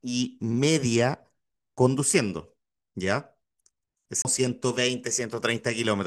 y media conduciendo, ¿ya? O sea, ciento veinte ciento treinta kilómetros.